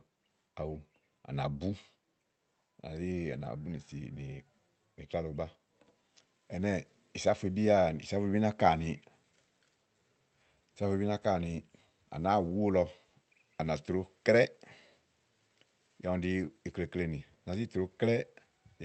awu à nà bú àá yi à nàá tinìsi nì kláɖobà ɛnɛ́ɛ̀, ìsáfuebì àni, ìsáfuebì náka àni ìsáfuebí náka àni, à nàáa wù úwu lɔ à nà tro klɛ́ yá úni ɖí ki klekle nì à nàá zi tròo klɛ̀